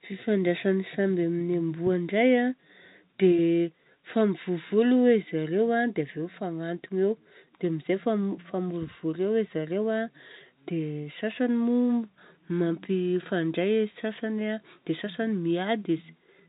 Fifandraisan'ny amin'ny samby amin'ny amboa indray an: dia mifampivovò aloha zareo an, dia avy eo mifagnantogna eo. Dia amizay mifamorovoro eo zareo an, dia ny sasany moa mampifandray sasany an, dia ny sasany miady.